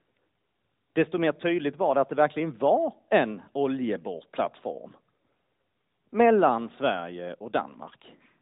desto mer tydligt var det att det verkligen var en oljeborrplattform mellan Sverige och Danmark.